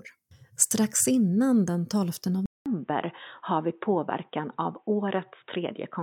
Strax innan den 12 november har vi påverkan av årets tredje